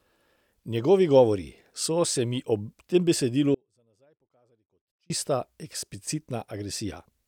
Njegovi govori so se mi ob tem besedilu čista, eksplicitna agresija.